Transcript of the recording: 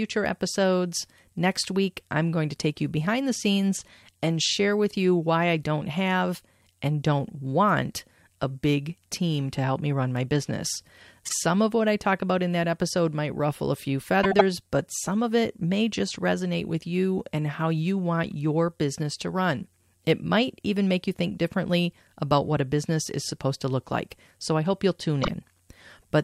future episodes. Next week, I'm going to take you behind the scenes and share with you why I don't have and don't want a big team to help me run my business. Some of what I talk about in that episode might ruffle a few feathers, but some of it may just resonate with you and how you want your business to run. It might even make you think differently about what a business is supposed to look like. So I hope you'll tune in. But